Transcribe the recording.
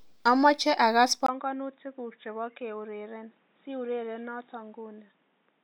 Amoche akass banganutikngu chebo keurereb, siureren noto nguni